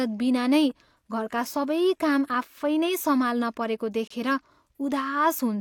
बिना नै घरका सबै काम आफै नै सम्हाल्न परेको देखेर उदास